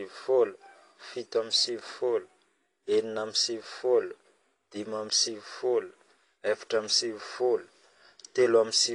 sivifolo, fito amby sivifolo, enina amby sivifolo, dimy amby sivifolo, efatra amby sivifolo, telo amby